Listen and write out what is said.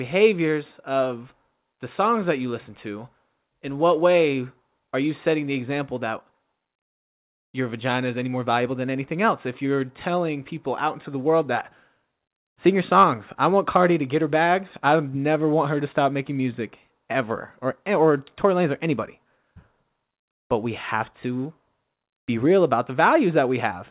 behaviors of the songs that you listen to, in what way are you setting the example that your vagina is any more valuable than anything else? If you're telling people out into the world that sing your songs, I want Cardi to get her bag. I never want her to stop making music ever, or or Tory Lanez or anybody. But we have to be real about the values that we have,